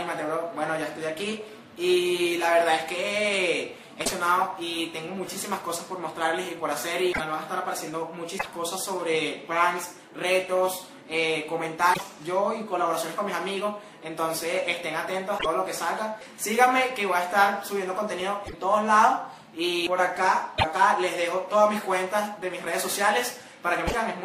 anímate, bro. Bueno, ya estoy aquí. Y la verdad es que emocionado y tengo muchísimas cosas por mostrarles y por hacer y canal van a estar apareciendo muchísimas cosas sobre pranks, retos, eh, comentarios, yo y colaboraciones con mis amigos. Entonces estén atentos todo lo que salga. Síganme que voy a estar subiendo contenido todos lados y por acá acá les dejo todas mis cuentas de mis redes sociales para que me sigan. Es muy